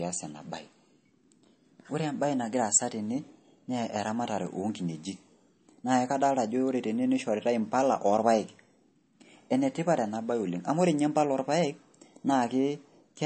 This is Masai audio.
ias ena baye, ore embaye nagira aasa tene naa eramatare oonkineji. Naa kadolta ajo ore tene neishoritai impala oorpaek. Enetipat enabaye oleng' amu ore ninye impala orpaek naake